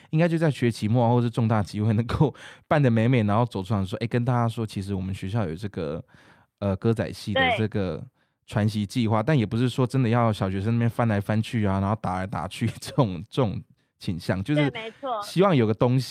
应该就在学期末或者重大机会能够办的美美，然后走出来说，哎，跟大家说，其实我们学校有这个呃歌仔戏的这个传习计划，但也不是说真的要小学生那边翻来翻去啊，然后打来打去这种这种倾向，就是没错，希望有个东